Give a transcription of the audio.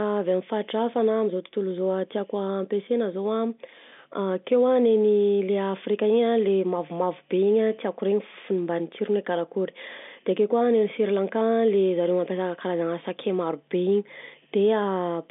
avy amin'ny faritra hafa na amin'izao tontolo izao tiako ampiasaina zao an, akeo an, ny an'ny le afrika iny an le mavomavo be iny tiako ho regny fofony mbany tsirony hoe: karakory de akeo koa ny sirlanka le zareo mampiasa karazana sakay marobe iny, de an